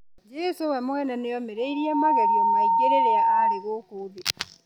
Jesũ we mwene nĩomĩrĩirie magerio maingĩ rĩrĩa arĩ gũkũ thĩ